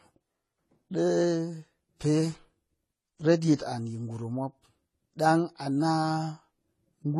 ɗi pee retyit an yi ngurum mop, ɗang a na